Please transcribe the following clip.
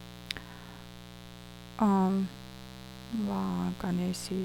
Hva kan jeg si?